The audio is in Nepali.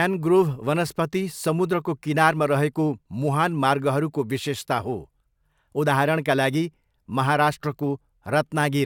म्यानग्रोभ वनस्पति समुद्रको किनारमा रहेको मुहान मार्गहरूको विशेषता हो, उदाहरणका लागि महाराष्ट्रको रत्नागिरी।